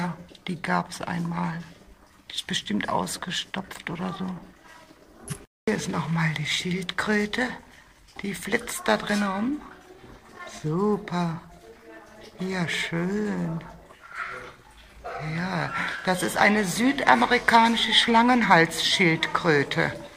Die gab es einmal. Die ist bestimmt ausgestopft oder so. Hier ist nochmal die Schildkröte. Die flitzt da drin um. Super. Ja, schön. Ja, das ist eine südamerikanische Schlangenhalsschildkröte.